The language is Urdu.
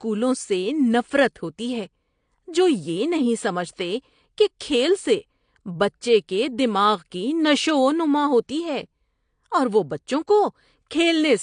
اسکولوں سے نفرت ہوتی ہے جو یہ نہیں سمجھتے کہ کھیل سے بچے کے دماغ کی نشوونما ہوتی ہے اور وہ بچوں کو کھیلنے